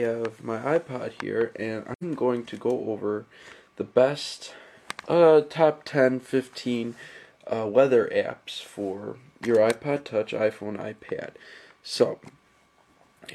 have my iPod here, and I'm going to go over the best uh, top 10, 15 uh, weather apps for your iPod Touch, iPhone, iPad. So,